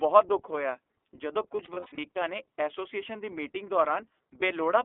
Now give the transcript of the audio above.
ਬਹੁਤ ਦੁੱਖ ਹੋਇਆ ਜਦੋਂ ਕੁੱਝ ਵਸਨੀਕਾਂ ਨੇ ਐਸੋਸੀਏਸ਼ਨ ਦੀ ਮੀਟਿੰਗ ਦੌਰਾਨ ਬੇਲੋੜਾ